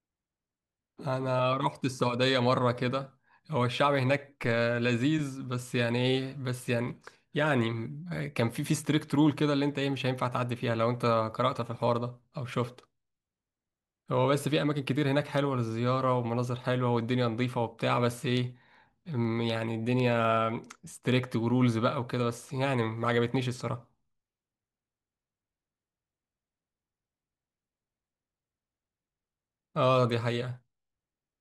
انا رحت السعوديه مره كده هو الشعب هناك آه، لذيذ بس يعني ايه بس يعني يعني آه، كان في في ستريكت رول كده اللي انت ايه مش هينفع تعدي فيها لو انت قرأت في الحوار ده او شفت هو بس في اماكن كتير هناك حلوه للزياره ومناظر حلوه والدنيا نظيفه وبتاع بس ايه أم، يعني الدنيا ستريكت ورولز بقى وكده بس يعني ما عجبتنيش الصراحه اه دي حقيقه